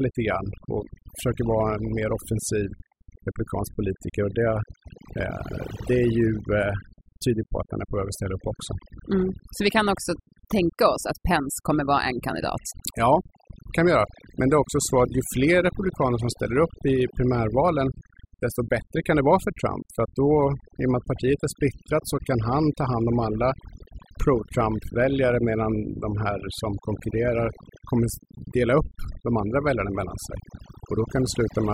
lite grann och försöker vara en mer offensiv republikansk politiker och det, eh, det är ju eh, tydligt på att han är på väg att ställa upp också. Mm. Så vi kan också tänka oss att Pence kommer vara en kandidat? Ja, kan vi göra. Men det är också så att ju fler republikaner som ställer upp i primärvalen desto bättre kan det vara för Trump. För att då, i och med att partiet är splittrat, så kan han ta hand om alla pro-Trump-väljare medan de här som konkurrerar kommer dela upp de andra väljarna mellan sig. Och då kan det sluta med